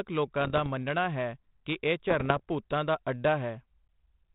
ਲੋਕਾਂ ਦਾ ਮੰਨਣਾ ਹੈ ਕਿ ਇਹ ਝਰਨਾ ਭੂਤਾਂ ਦਾ ਅੱਡਾ ਹੈ।